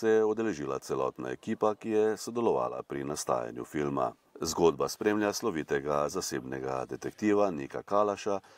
je odeležila celotna ekipa, ki je sodelovala pri nastajanju filma. Zgodba spremlja slovitega zasebnega detektiva Nika Kalaša,